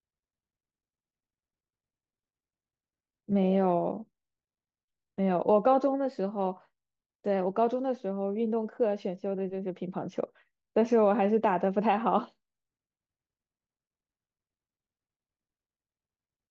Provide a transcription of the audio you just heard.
没有。没有，我高中的时候，对，我高中的时候运动课选修的就是乒乓球，但是我还是打得不太好。